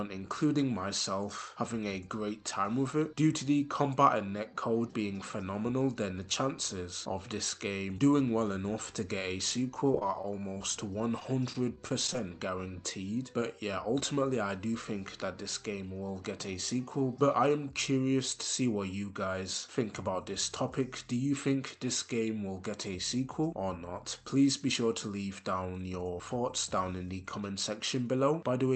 including myself, having a great time with it, due to the combat and netcode being phenomenal, then the chances of this game doing well enough to get a sequel are almost 100% guaranteed. But yeah, ultimately, I do think that this game will get a sequel, but I am curious to see what you you guys think about this topic. Do you think this game will get a sequel or not? Please be sure to leave down your thoughts down in the comment section below. By the way